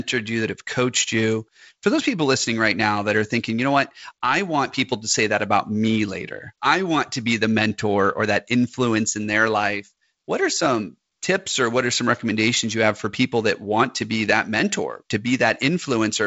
mentored you, that have coached you. For those people listening right now that are thinking, you know what, I want people to say that about me later. I want to be the mentor or that influence in their life. What are some tips or what are some recommendations you have for people that want to be that mentor, to be that influencer,